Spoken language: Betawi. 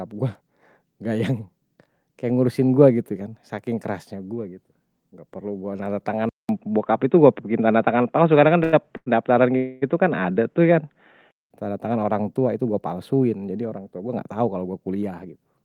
gue kayak ngurusin gue gitu kan. Saking kerasnya gue gitu. Gak perlu gue, tanda tangan bokap itu gue bikin tanda tangan palsu. Karena kan daftaran gitu kan ada tuh kan. Tanda tangan orang tua itu gue palsuin. Jadi orang tua gue gak tahu kalau gue kuliah gitu.